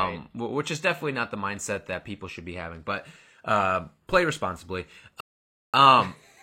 Um, right. Which is definitely not the mindset that people should be having, but uh, play responsibly. Um,